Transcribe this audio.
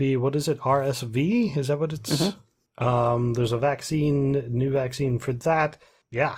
be, what is it, RSV? Is that what it's? Mm-hmm. Um, there's a vaccine, new vaccine for that. Yeah.